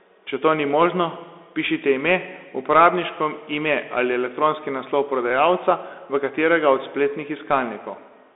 Če to ni možno, vpišite ime, uporabniško ime ali elektronski naslov prodajalca v katerega od spletnih iskalnikov.